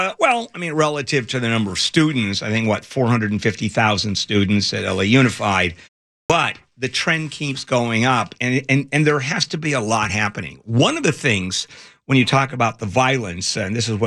well, I mean, relative to the number of students, I think what 450,000 students at LA Unified, but the trend keeps going up, and and and there has to be a lot happening. One of the things when you talk about the violence, and this is what